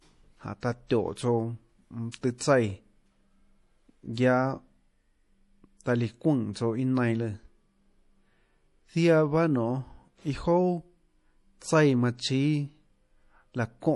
jáhå taã tióhå tsouã mønâ tøhê tsaíã guiaâ taã líã çuønè tsouã iâ nainã lùã ziaã bahâ nonê iâ jouà tsaíã manã chíâ laã çóhã